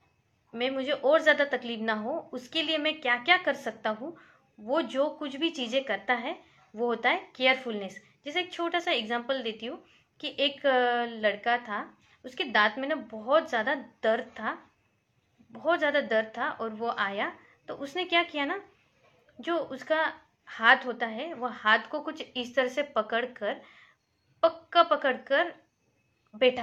में मुझे और ज़्यादा तकलीफ ना हो उसके लिए मैं क्या क्या कर सकता हूँ वो जो कुछ भी चीज़ें करता है वो होता है केयरफुलनेस जैसे एक छोटा सा एग्जाम्पल देती हूँ कि एक लड़का था उसके दांत में ना बहुत ज़्यादा दर्द था बहुत ज़्यादा दर्द था और वो आया तो उसने क्या किया ना जो उसका हाथ होता है वह हाथ को कुछ इस तरह से पकड़ कर पक्का पकड़ कर बैठा